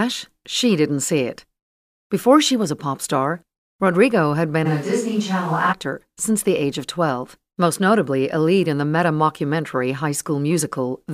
she didn't see it. Before she was a pop star, Rodrigo had been a Disney Channel actor since the age of 12, most notably a lead in the meta mockumentary high school musical, The